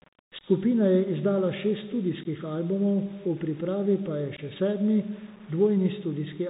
Skupina je izdala šest studijskih albumov, v pripravi pa je še sedmi, dvojni studijski